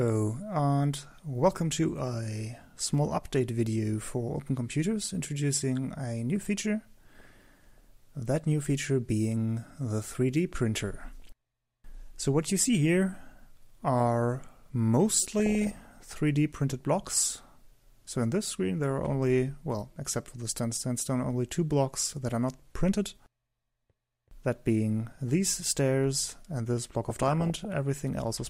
and welcome to a small update video for Open Computers introducing a new feature. That new feature being the 3D printer. So what you see here are mostly 3D printed blocks. So in this screen there are only, well, except for the sandstone, only two blocks that are not printed. That being these stairs and this block of diamond, everything else is